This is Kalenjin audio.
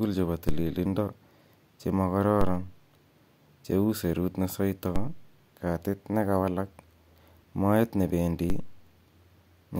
chebo tililindo che mokoroon, cheu serut nesoito, katit nekang'walak, moet nebendii,